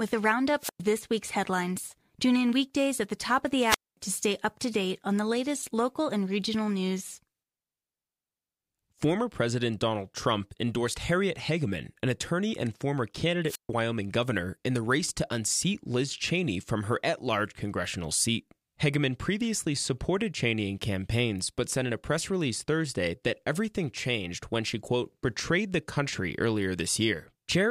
with a roundup of this week's headlines. Tune in weekdays at the top of the to stay up to date on the latest local and regional news. Former President Donald Trump endorsed Harriet Hageman, an attorney and former candidate Wyoming governor, in the race to unseat Liz Cheney from her at large congressional seat. Hageman previously supported Cheney in campaigns, but said in a press release Thursday that everything changed when she, quote, betrayed the country earlier this year. Chair